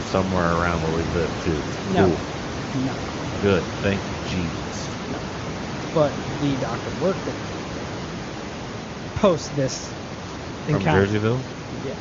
somewhere around where we live too. Cool. No, no. Good. Thank Jesus. No, but the doctor worked there post this f- From Jerseyville?